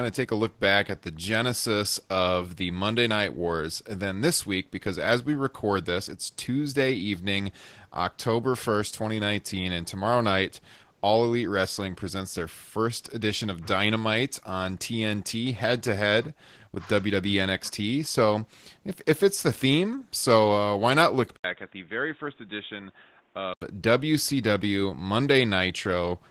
of take a look back at the genesis of the Monday Night Wars than this week because as we record this, it's Tuesday evening, October 1st, 2019, and tomorrow night. All Elite Wrestling presents their first edition of Dynamite on TNT head to head with WWE NXT. So if, if it's the theme, so uh, why not look back at the very first edition of WCW Monday Nitro